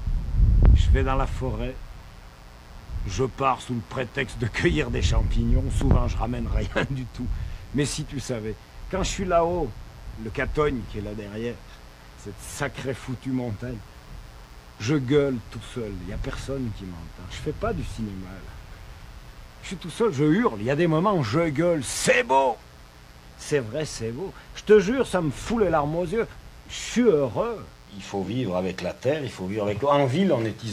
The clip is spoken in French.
Je vais dans la forêt, je pars sous le prétexte de cueillir des champignons. Souvent, je ramène rien du tout. Mais si tu savais, quand je suis là-haut, le catogne qui est là derrière, cette sacrée foutue montagne, je gueule tout seul. Il n'y a personne qui m'entend. Je fais pas du cinéma, là. Je suis tout seul, je hurle. Il y a des moments où je gueule. C'est beau C'est vrai, c'est beau. Je te jure, ça me fout les larmes aux yeux. Je suis heureux il faut vivre avec la terre, il faut vivre avec En ville, on est